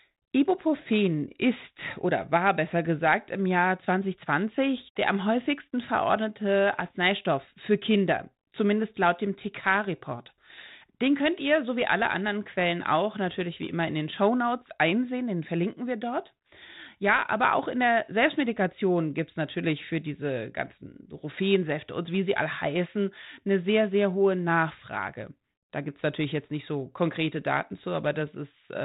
Ibuprofen ist oder war besser gesagt im Jahr 2020 der am häufigsten verordnete Arzneistoff für Kinder, zumindest laut dem TK-Report. Den könnt ihr, so wie alle anderen Quellen auch, natürlich wie immer in den Show Notes einsehen, den verlinken wir dort. Ja, aber auch in der Selbstmedikation gibt es natürlich für diese ganzen Rufensäfte und wie sie alle heißen, eine sehr, sehr hohe Nachfrage. Da gibt es natürlich jetzt nicht so konkrete Daten zu, aber das ist äh,